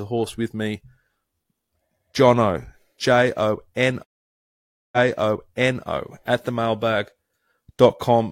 a horse with me, Jono, J O N O, at the mailbag au.